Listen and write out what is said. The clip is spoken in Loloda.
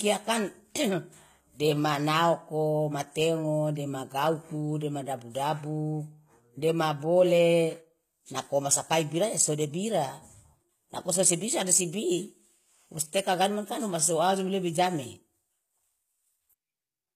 kia kan dema naoko ma teongo dema gauku dema dabu dabu dema bole nako womasaki bira ya so de bira nako so sibi ya de sibi wostekaganu man kan wa ojomo lebe ijame.